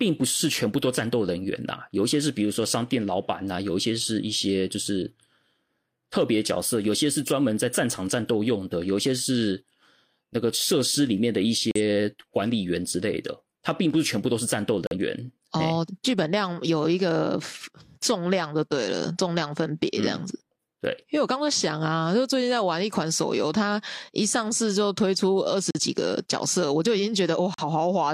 并不是全部都战斗人员呐。有一些是，比如说商店老板呐，有一些是一些就是特别角色，有些是专门在战场战斗用的，有些是那个设施里面的一些管理员之类的。他并不是全部都是战斗人员。哦，剧本量有一个重量就对了，重量分别这样子。对，因为我刚刚想啊，就最近在玩一款手游，它一上市就推出二十几个角色，我就已经觉得哇，好豪华